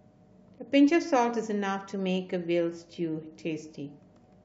a pinch of salt is enough to make a veal stew tasty